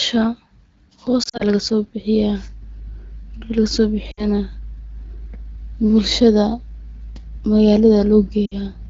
hoos aya lagasobixiya marki lagasobixiyana bulshada magalada aya logeya